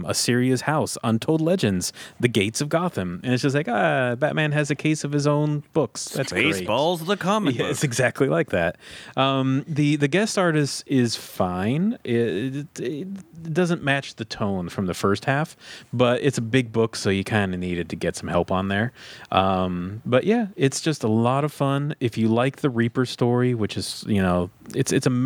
A Serious House, Untold Legends, The Gates of Gotham. And it's just like, ah, Batman has a case of his own books. That's Baseballs great. the comic yeah, book. It's exactly like that. Um, the, the guest artist is fine. It, it, it doesn't match the tone from the first half, but it's a big book, so you kind of needed to get some help on there. Um, but yeah, it's just a lot of fun. If you like the Reaper story, which is, you know, it's it's a